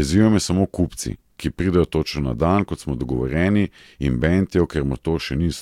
Jezijo me samo kupci, ki pridejo točno na dan, kot smo dogovorjeni, in bentijo, ker motor še ni